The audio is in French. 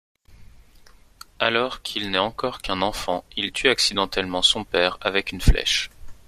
Alors qu’il n’est encore qu’un enfant, il tue accidentellement son père avec une flèche.